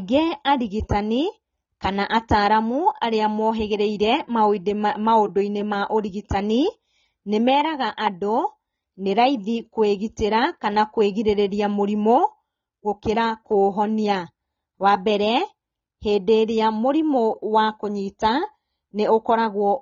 Kaingĩ arigitani, kana ataaramu, arĩa mohĩgĩrĩrĩire maũndũ-inĩ maũrigitani, nĩmeraga andũ, nĩ raithi kũĩgitĩra kana kwĩgirĩrĩria mũrimũ, gũkĩra kũũhonia. Wambere, hĩndĩ ĩrĩa mũrimũ wakũnyita, nĩũkoragwo